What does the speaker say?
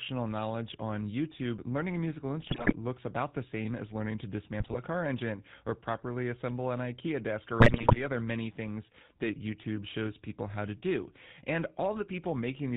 knowledge on YouTube, learning a musical instrument looks about the same as learning to dismantle a car engine or properly assemble an IKEA desk or any of the other many things that YouTube shows people how how to do. And all the people making